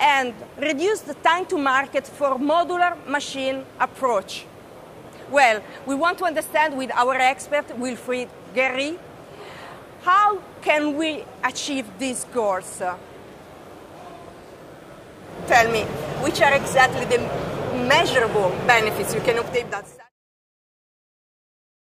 and reduce the time to market for modular machine approach. Well, we want to understand with our expert, Wilfried Guerry, how can we achieve these goals? tell me which are exactly the measurable benefits you can obtain that such mechatronic solutions? Yeah,